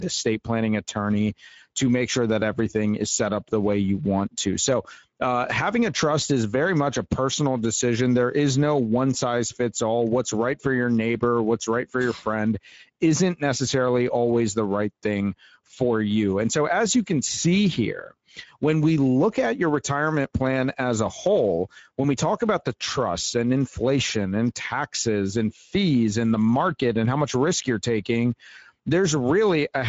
estate planning attorney to make sure that everything is set up the way you want to. So, uh, having a trust is very much a personal decision. There is no one size fits all. What's right for your neighbor, what's right for your friend, isn't necessarily always the right thing for you. And so, as you can see here, when we look at your retirement plan as a whole, when we talk about the trusts and inflation and taxes and fees and the market and how much risk you're taking, there's really a